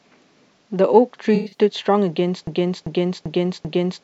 the oak tree stood strong against